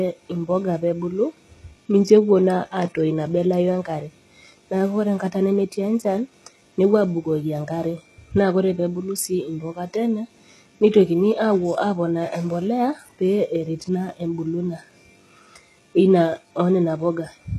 mpuka pebulu micho epuo alau nona puka enkare neakuore enkata nemetii enchan nepuoi abukoki enkare nebukokini, nitokini apuo aponaa empolea pe eret na embulunoto onona puka